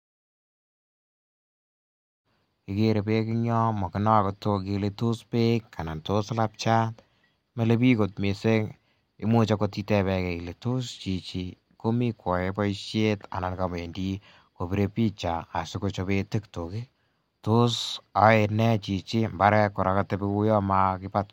komiten tuguk cheuu mutaroisiek en yotong yo, kikere Bek en yo anan tos labchat milebik imuch akoth itebege Ile tos chichi komi koyae boisiet anan kawendi kobire picha asikochaben TikTok tos aenee chichi en mbar nemakibat